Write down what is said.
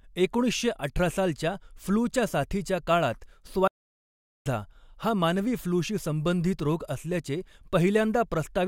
एकोणीसशे अठरा सालच्या फ्लूच्या साथीच्या काळात स्वाइन हा मानवी फ्लूशी संबंधित रोग असल्याचे पहिल्यांदा प्रस्तावित